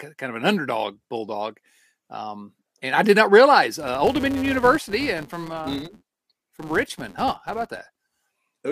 kind of an underdog bulldog. Um, and I did not realize uh, Old Dominion University and from uh, mm-hmm. from Richmond, huh? How about that?